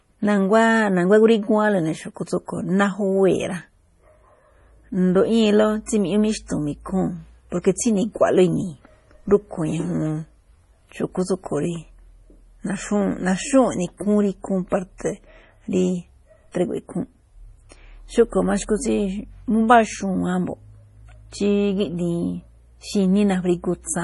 na̱nguá, na̱nguá igruíguáánlóꞌ ene̱ xu̱kú tsúꞌkhue̱n, ná juwee̱ rá. nduꞌñíilóꞌ tsí mbiꞌñúúlóꞌ míxtu̱u̱n mi̱khúu̱n, porke tsíni̱gua̱ꞌlóꞌ ini̱i̱, rúꞌkhue̱n ñajuun, xu̱kú tsúꞌkhue̱n, naxúu̱nꞌ iꞌnii̱ rí ikhúúnꞌ parte rí drégo̱ꞌ ikhúúnꞌ. Xúꞌkhue̱n máꞌ xúkú tsí, mbáa xu̱wán mbo̱ꞌ tsí giꞌdiin xi̱ní nafrigu